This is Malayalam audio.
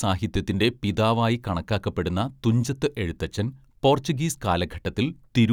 സാഹിത്യത്തിന്‍റെ പിതാവായി കണക്കാക്കപ്പെടുന്ന തുഞ്ചത്ത് എഴുത്തച്ഛൻ പോർച്ചുഗീസ് കാലഘട്ടത്തിൽ